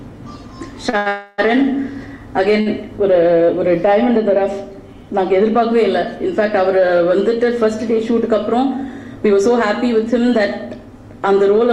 Sharan again ஒரு ஒரு diamond இந்த ரஃப் நாங்கள் எதிர்பார்க்கவே இல்லை இன்ஃபேக்ட் அவர் வந்துட்டு ஃபர்ஸ்ட் டே ஷூட்டுக்கு அப்புறம் we were so happy with him that அந்த ரோலை